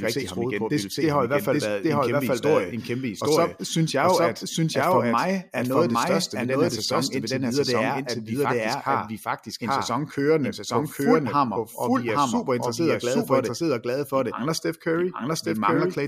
rigtig troet på, at vi ville se ham igen. Det, det har i hvert fald været en kæmpe historie. Og så synes jeg jo, at, at for mig er noget af det største ved den her sæson indtil videre, det er, at vi faktisk har en sæson kørende på fuld hammer, og vi er super interesserede og glade for det. Vi mangler Steph Curry,